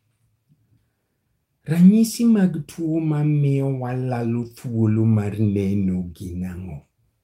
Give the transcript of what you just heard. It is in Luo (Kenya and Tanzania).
Ranyisi mag tuo mamio walalo thuolo mar neno gin ang'o?